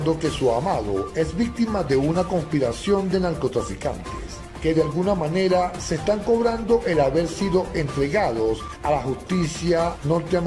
que su amado es víctima de una conspiración de narcotraficantes que de alguna manera se están cobrando el haber sido entregados a la justicia